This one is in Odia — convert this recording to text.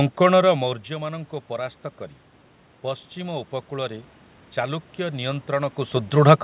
କୋଙ୍କଣର ମୌର୍ଯ୍ୟମାନଙ୍କୁ ପରାସ୍ତ କରି ପଶ୍ଚିମ ଉପକୂଳରେ ଚାଲୁକ୍ୟ ନିୟନ୍ତ୍ରଣକୁ ସୁଦୃଢ଼